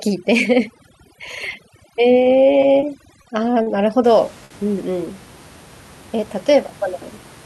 聞いて えー、ああ、なるほど。うんうん。え、例えば、あの